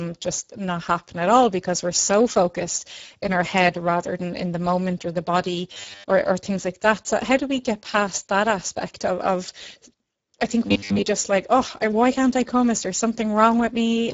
just not happen at all because we're so focused in our head rather than in the moment or the body or, or things like that. So, how do we get past that aspect? of, of I think we can be just like, oh, I, why can't I come? Is there something wrong with me?